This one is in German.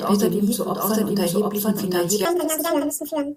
Epidemie wird außerdem zu Opfern und erheblichen finanziellen Verlusten führen.